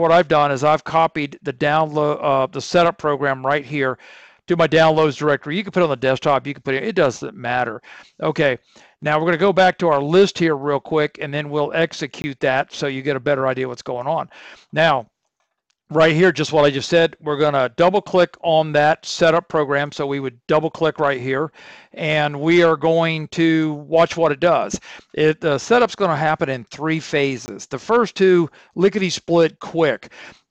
what I've done is I've copied the download, uh, the setup program right here do my downloads directory. You can put it on the desktop. You can put it, it doesn't matter. Okay, now we're going to go back to our list here real quick, and then we'll execute that so you get a better idea what's going on. Now, right here, just what I just said, we're going to double click on that setup program. So we would double click right here and we are going to watch what it does. It, the setup's going to happen in three phases. The first two lickety split quick.